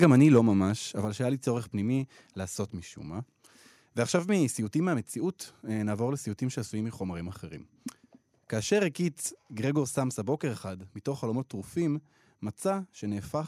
גם אני לא ממש, אבל שהיה לי צורך פנימי לעשות משום מה. ועכשיו מסיוטים מהמציאות, אה, נעבור לסיוטים שעשויים מחומרים אחרים. כאשר הקיץ גרגור סמסה בוקר אחד, מתוך חלומות טרופים, מצא שנהפך